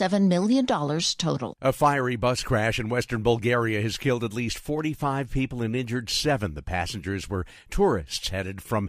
million total. A fiery bus crash in western Bulgaria has killed at least 45 people and injured seven. The passengers were tourists headed from